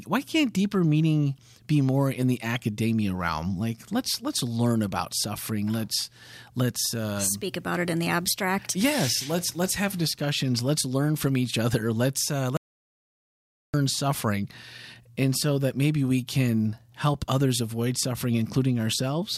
why can't deeper meaning be more in the academia realm like let's let's learn about suffering let's let's uh, speak about it in the abstract yes let's let's have discussions let's learn from each other let's uh, let's learn suffering and so that maybe we can help others avoid suffering including ourselves